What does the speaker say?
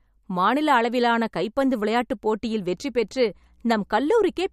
மாநில அளவிலான கைப்பந்து விளையாட்டுப் போட்டியில் வெற்றி பெற்று நம் கல்லூரிக்கே